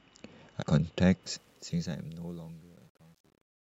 I contacts since I am no longer A counsellor